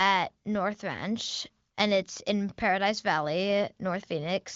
at North Ranch, and it's in Paradise Valley, North Phoenix.